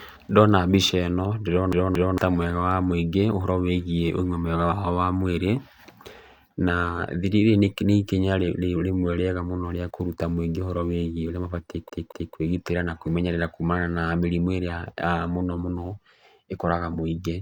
Ndona mbica ĩno ndĩrona mwega wa mũingĩ ũhoro wĩgiĩ ũgima mwega wa mwĩrĩ. Na nĩ ikinya rĩmwe rĩega mũno rĩa kũruta mũingĩ ũhoro wĩgiĩ urĩa mabatiĩ kwĩgitĩra na kwĩmenyerera na mĩrimũ ĩrĩa mũno mũno ĩkoraga mũingĩ.